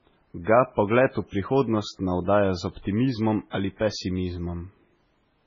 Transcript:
Ga pogled v prihodnost navdaja z optimizmom ali pesimizmom?